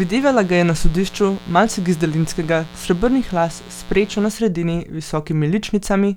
Videvala ga je na sodišču, malce gizdalinskega, srebrnih las, s prečo na sredini, visokimi ličnicami,